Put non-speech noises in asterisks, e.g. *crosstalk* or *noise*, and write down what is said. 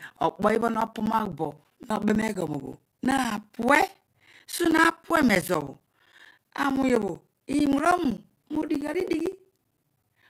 *hesitation* na pue so napue nezobho awony obho irora roy roodighi andighi